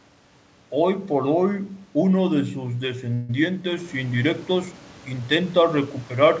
Hoy por hoy uno de sus descendientes indirectos intenta recuperar